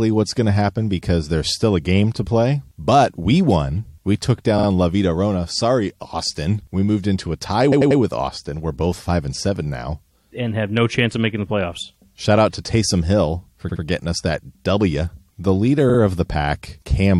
what's going to happen because there's still a game to play, but we won. We took down La Vida Rona. Sorry, Austin. We moved into a tie with Austin. We're both 5 and 7 now and have no chance of making the playoffs. Shout out to Taysom Hill for getting us that W. The leader of the pack, Campbell,